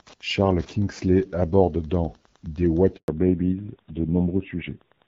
Charles Kingsley aborde dans The Water-Babies de nombreux sujets.